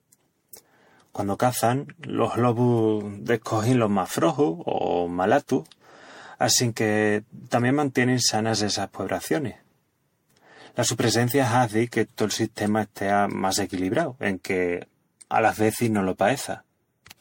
Quandu caçan, los lobus descogin los más froxus o malatus, assinque tamién mantienin sanas essas puebracionis. La su presencia hazi que tol sistema estea más equilibrau, enque alas vezis no lo paeça.